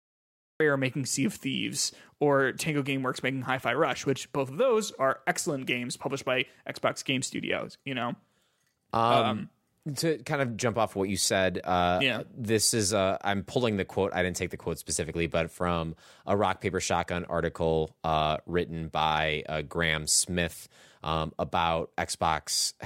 rare making sea of thieves or tango gameworks making hi-fi rush which both of those are excellent games published by xbox game studios you know um, um to kind of jump off what you said uh yeah this is uh i'm pulling the quote i didn't take the quote specifically but from a rock paper shotgun article uh written by uh, graham smith um, about Xbox